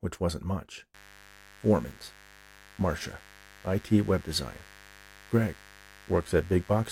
which wasn't much. Foreman's. Marcia, IT web design. Greg, works at big box